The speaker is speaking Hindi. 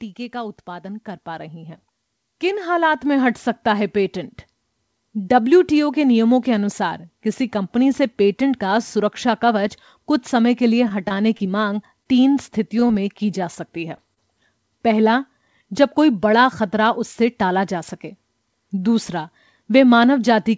टीके का उत्पादन कर पा रही हैं किन हालात में हट सकता है पेटेंट डब्ल्यू के नियमों के अनुसार किसी कंपनी से पेटेंट का सुरक्षा कवच कुछ समय के लिए हटाने की मांग तीन स्थितियों में की जा सकती है पहला जब कोई बड़ा खतरा उससे टाला जा सके दूसरा वे मानव जाति